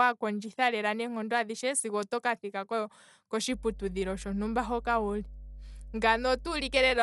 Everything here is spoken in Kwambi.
wakondjitha neenkondo adhishe sigo otoka thika kotshiputudhilo hoka wuli, ngano otuulike kutya